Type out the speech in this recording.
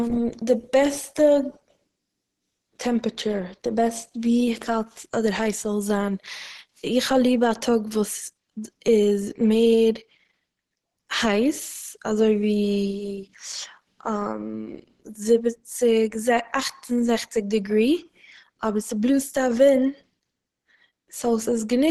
די בעסטע טעמפראטשור - די בעסט ווי איך האלט ווי הייס זאל זיין, איך האב ליב א טאג וואס איז מער הייס, אזויווי זיבעציג, זע- אכט-און-זעכציג דעגרי, אבער ס'בלאזט א ווינט סו ס'איז גענוג